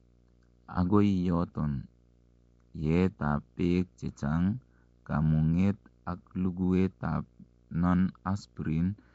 agoi yotoni, yeet ab beek chechang, kamunget ak luguwet ab non aspirin